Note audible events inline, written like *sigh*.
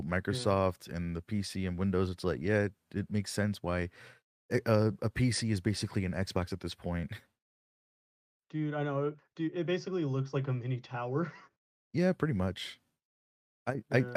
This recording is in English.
Microsoft yeah. and the PC and Windows. It's like yeah, it, it makes sense why eh, a, a, PC is basically an Xbox at this point. *laughs* Dude, I know. Dude, it basically looks like a mini tower. Yeah, pretty much. I yeah. I,